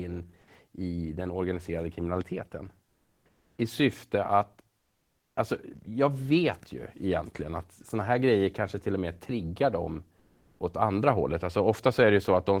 in i den organiserade kriminaliteten. I syfte att Alltså, jag vet ju egentligen att sådana här grejer kanske till och med triggar dem åt andra hållet. Alltså, ofta så är det ju så att de